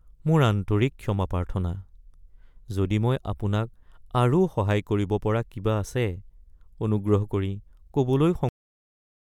মোৰ আন্তৰিক ক্ষমা প্ৰাৰ্থনা! যদি মই আপোনাক আৰু সহায় কৰিব পৰা কিবা আছে, অনুগ্ৰহ কৰি ক'বলৈ